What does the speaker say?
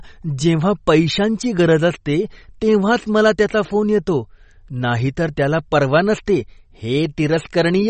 जेव्हा पैशांची गरज असते तेव्हाच मला त्याचा फोन येतो, नाहीतर त्याला पर्वा नसते हे तिरस्करणीय